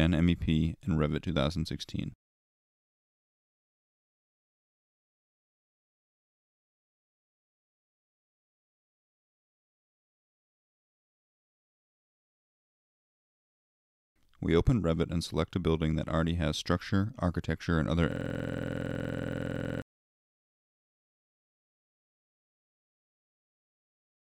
GenMEP and Revit 2016. We open Revit and select a building that already has structure, architecture, and other